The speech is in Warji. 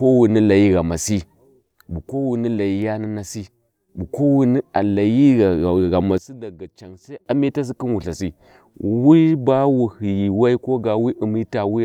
kowini Layi ghamasi bu kowini Layi yani nassi ko wini a layi ghau ghamasi daga cau Sai amitasi khin wulthasi wi bawu hiyi wai koga wi umi wita